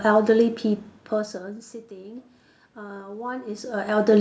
elderly peop~ person sitting uh one is a elderly